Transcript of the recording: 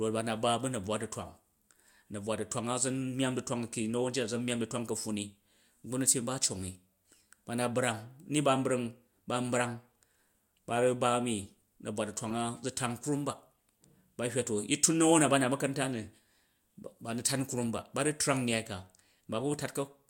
rot ba na ba ba̱ na̱tuwa du̱twang na̱bvwa du̱twang a zun myaam du̱twang na̱won njit da na n myaam du̱twang ti ka̱pffun ni gomnati nba a̱ congi, ba na brang ni ban brang ban brang ba ru ba̱ mi na̱bvwa du̱twang a zu tan krum ba ba hywato yi tun na̱won na ba nat makaranta na, ba nu̱ tan krum ba, ba ru trang nnyai ka ba bu̱ tata ka